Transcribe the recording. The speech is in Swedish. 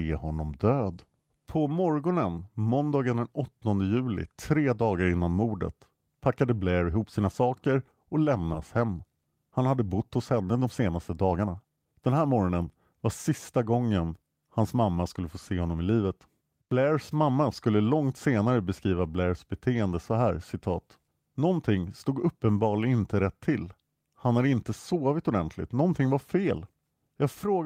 honom död. På morgonen måndagen den 8 juli, tre dagar innan mordet, packade Blair ihop sina saker och lämnade mammas hem. Han hade bott hos henne de senaste dagarna. Den här morgonen var sista gången Hans mamma skulle få se honom i livet. Blairs mamma skulle långt senare beskriva Blairs beteende så här citat. Någonting stod uppenbarligen inte rätt till. Han hade inte sovit ordentligt, någonting var fel. Jag frågade